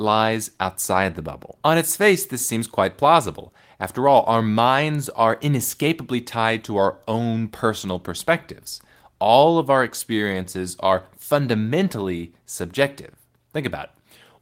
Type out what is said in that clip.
lies outside the bubble. On its face, this seems quite plausible. After all, our minds are inescapably tied to our own personal perspectives all of our experiences are fundamentally subjective. Think about it.